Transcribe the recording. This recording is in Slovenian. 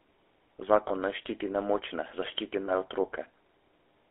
Zakon naj ščiti nemočne, zaščiti naj otroke.